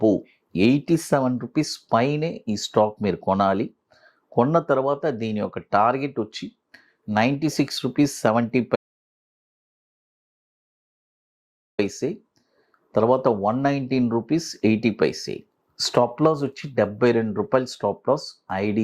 above eighty seven rupees పైనే ఈ stock మీరు కొనాలి కొన్న తర్వాత దీని యొక్క టార్గెట్ వచ్చి ninety six rupees seventy paise తర్వాత one nineteen rupees eighty paise stop loss వచ్చి డెబ్బై రెండు రూపాయలు స్టాప్ లాస్